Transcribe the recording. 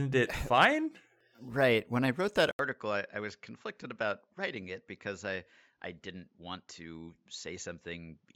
it fine? Right. When I wrote that article, I, I, was conflicted about writing it because I, I didn't want to say something